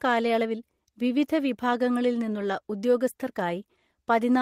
കാലയളവിൽ വിവിധ വിഭാഗങ്ങളില് നിന്നുള്ള ഉദ്യോഗസ്ഥർക്കായി